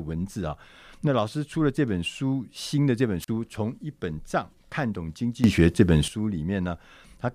文字啊，那老师出了这本书，新的这本书从一本账看懂经济学这本书里面呢，他